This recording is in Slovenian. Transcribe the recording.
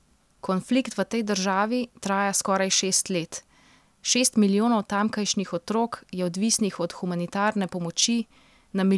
Konflikt v tej državi traja skoraj šest let, šest milijonov tamkajšnjih otrok je odvisnih od humanitarne pomoči, na